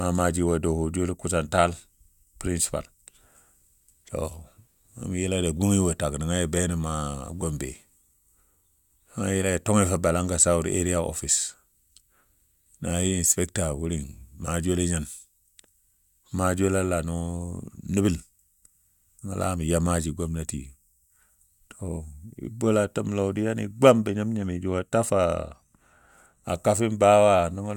Maa maaji wo doho joulo kusan taal principal. To nəngɔ ja yəla ja gungi wo tak nəngɔ ja, be nən mə a gombe nəngɔ ja yəla ja tʊngi fa galanga south area office na yi inspecta a wurin maa joulo nyin, maa joulo a la nɔ nəbəl nəngɔ la mə ya maaji gwamnati. To bolatəm lɔdiyani gwam bə nyim nyimi juwa ta fou a kafin bawa, nəngɔ